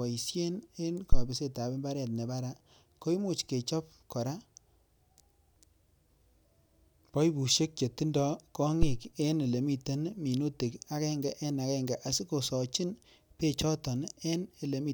keboishen en kobiset ab mbaret ne baraa koimuch kechob koraa baibushek che tindo kong'ik en ole miten minutik agenge en agenge asikosoochin beechoton en ele